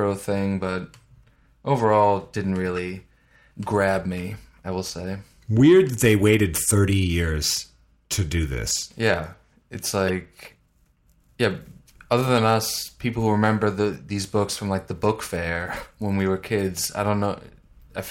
thing, but overall didn't really grab me, I will say. Weird that they waited 30 years to do this. Yeah. It's like yeah, other than us, people who remember the these books from like the book fair when we were kids, I don't know I feel